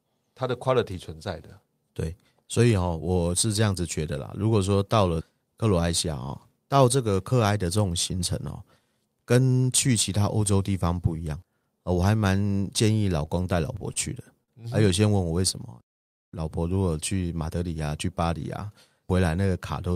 它的 quality 存在的。对，所以哦，我是这样子觉得啦。如果说到了克罗埃西亚啊，到这个克埃的这种行程哦，跟去其他欧洲地方不一样啊，我还蛮建议老公带老婆去的。还有些人问我为什么，老婆如果去马德里啊，去巴黎啊，回来那个卡都